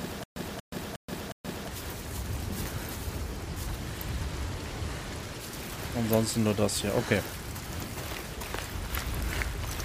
ansonsten nur das hier. Okay.